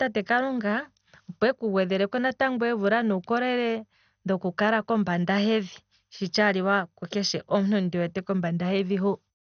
tate kalunga, opo eku gwedheleko eemvula nuukolele woku kala kombanda hevi, shi tshaa liwa kukeshe omuntu ndi wete kombanda hevi hu.